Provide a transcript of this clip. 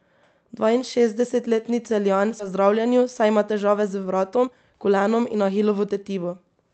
Dvainšestdesetletni Celjan zdravljenju, saj ima težave z vratom, kolenom in ahilovo tetivo.